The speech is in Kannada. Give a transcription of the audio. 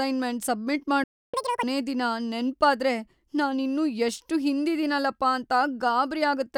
ಅಸೈನ್ಮೆಂಟ್‌ ಸಬ್ಮಿಟ್‌ ಮಾಡೋಕಿರೋ ಕೊನೇ ದಿನ ನೆನ್ಪಾದ್ರೆ ನಾನಿನ್ನೂ ಎಷ್ಟ್‌ ಹಿಂದಿದಿನಲಪ್ಪ ಅಂತ ಗಾಬ್ರಿ ಆಗತ್ತೆ.